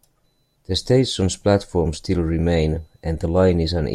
The station's platforms still remain and the line is an